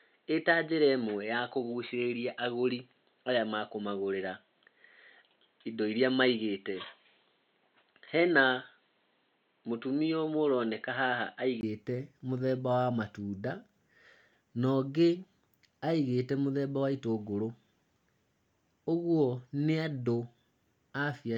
ĩ ta njĩra ĩmwe ya kũgucĩrĩria agũri arĩa makũmagũrĩra indo irĩa maigĩte. Hena mũtumia ũmwe ũroneka haha aigĩte mũthemba wa matunda na ũngĩ aigĩte mũthemba wa itũngũrũ. Ũguo nĩ andũ a